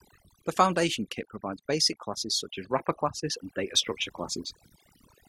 The Foundation Kit provides basic classes such as wrapper classes and data structure classes.